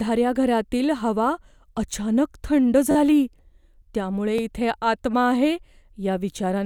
अंधाऱ्या घरातील हवा अचानक थंड झाली, त्यामुळे इथे आत्मा आहे या विचारानेच